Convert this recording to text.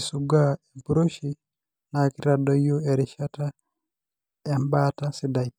isugaa impuroishi na kitadoyio erishata ebaata sidai.